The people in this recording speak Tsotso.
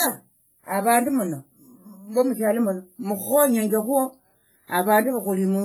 avandu muno vomushalo muno mukhukhonyenjekhwo avandu vakhuli